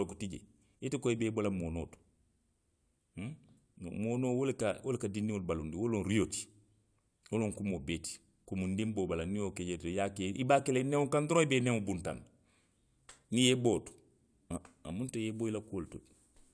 doroku ti jee ite ko i be i bo la moonoo to. huŋ, moonoo wo le ka, wo le ka dindiŋolu baluundi. Wo loŋ ruyoo ti, wo loŋ kumoo bee ti; kumundiŋ be wo bala jee, niŋ i ye wo ki jee to, i ye a ke, i be a ke la newo kaŋ doroŋ i be i neŋo buntaŋ na. Niŋ i ye i bo wo to. a, a munta i ye i bo i la kuolu to de.